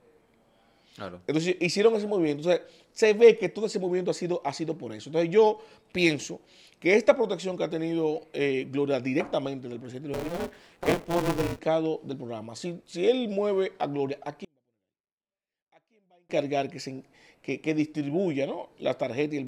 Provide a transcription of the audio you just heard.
Entonces hicieron ese movimiento. Entonces se ve que todo ese movimiento ha sido, ha sido por eso. Entonces yo pienso que esta protección que ha tenido eh, Gloria directamente del presidente Luis Abinader es por lo delicado del programa. Si, si, él mueve a Gloria, ¿a quién va a poner ahí? ¿A quién va a encargar que, se, que, que distribuya ¿no? la tarjeta y el